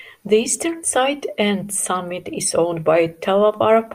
The eastern side and summit is owned by Tallawarra